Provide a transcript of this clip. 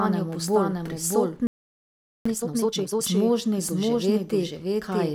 branju postanemo bolj prisotni, navzoči, zmožni doživeti